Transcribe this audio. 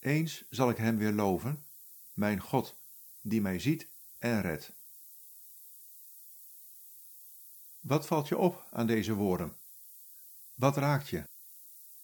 Eens zal ik Hem weer loven mijn God, die mij ziet en redt. Wat valt je op aan deze woorden? Wat raakt je?